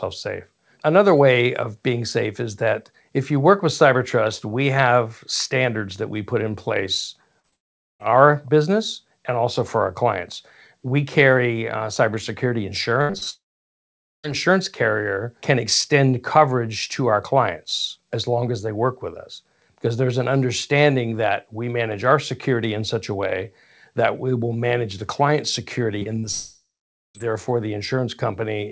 safe. Another way of being safe is that if you work with Cybertrust, we have standards that we put in place our business and also for our clients. We carry uh, cybersecurity insurance, insurance carrier can extend coverage to our clients as long as they work with us. Because there's an understanding that we manage our security in such a way that we will manage the client's security in the Therefore, the insurance company